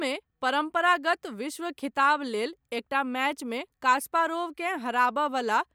परम्परागत विश्व खिताब लेल एकटा मैचमे कास्पारोवकेँ हराबय वला